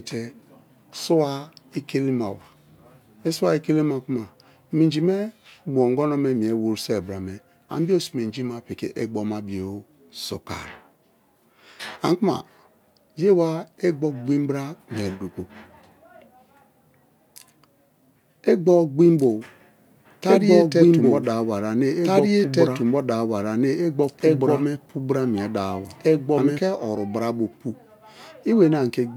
te swa ikemaba, i swa ikelema kuma minji bu̱ ogono mie weriso bra me̱ anibo sime a inji me piki igbo̱ me bio sukai̱ ani kuma ye̱ wa igbo gbia bra mie duko. Igbo gbin bo tariye te tombo dawa riye ane igbome pu bra mie dawaba ani ke oru bra bo̱ pu, i weni ani ke